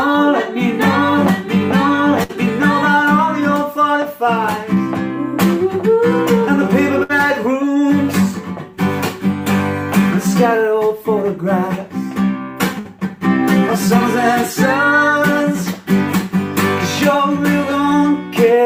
know, let me know, let me know, let me know about all your fortifies And the paper bag rooms. And scattered old photographs. Of songs and